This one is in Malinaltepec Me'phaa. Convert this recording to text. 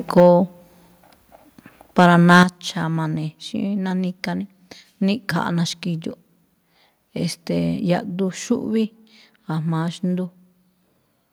me̱ꞌkhoo, para nacha̱ ma̱ne xí ná nika, niꞌkha̱aꞌ na̱xki̱dxu̱ꞌ, e̱ste̱e̱, yaꞌduun xúꞌví ga̱jma̱á xndú,